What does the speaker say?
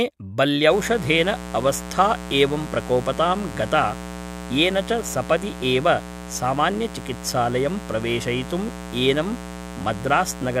बल्यौषधेन अवस्था एवं प्रकोपतां गता येन च सपदि एव सामान्यचिकित्सालयं प्रवेशयितुम् एनं मद्रास्नगरं